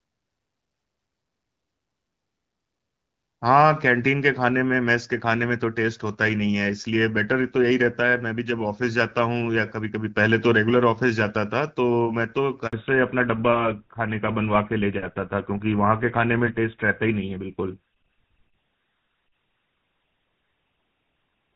हाँ कैंटीन के खाने में मेस के खाने में तो टेस्ट होता ही नहीं है इसलिए बेटर तो यही रहता है मैं भी जब ऑफिस जाता हूँ या कभी कभी पहले तो रेगुलर ऑफिस जाता था तो मैं तो घर से अपना डब्बा खाने का बनवा के ले जाता था क्योंकि वहाँ के खाने में टेस्ट रहता ही नहीं है बिल्कुल